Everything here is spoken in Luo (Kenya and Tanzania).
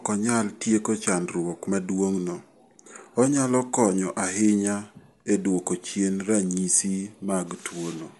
onyal tieko chandruok maduong'no, onyalo konyo ahinya e duoko chien ranyisi mag tuwono.